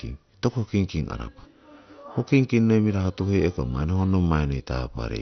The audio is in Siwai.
toku kingking harapah, ho kingking mirahu noi tuhe'kong manni ho nommai noi tapu